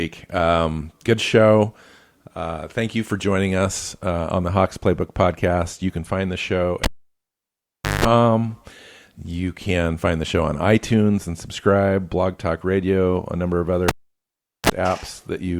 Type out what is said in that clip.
week. Um, good show. Uh, thank you for joining us uh, on the Hawks Playbook podcast. You can find the show hawksplaybook.com. You can find the show on iTunes and subscribe, Blog Talk Radio, a number of other apps that you